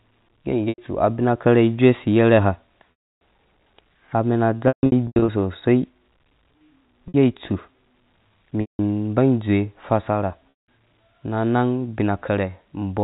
nggea ngge itsu abina kɛrɛ jue usi iyare ha amɛna adza mum idzei sosai nggea umum ibang ĩdzowe ufarasa na nang abina kɛrɛ umbɔ